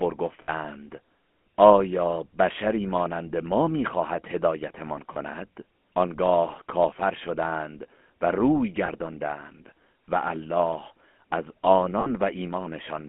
گفتند آیا بشری مانند ما میخواهد هدایتمان کند آنگاه کافر شدند و روی گرداندند و الله از آنان و ایمانشان